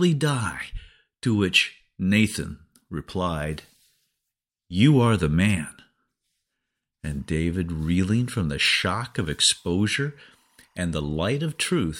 die. To which Nathan replied, You are the man. And David, reeling from the shock of exposure and the light of truth,